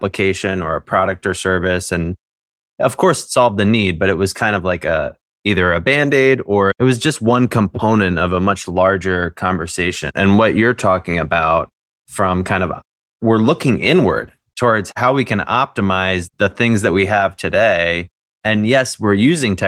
application or a product or service and of course it solved the need, but it was kind of like a either a band-aid or it was just one component of a much larger conversation. And what you're talking about from kind of we're looking inward towards how we can optimize the things that we have today. And yes, we're using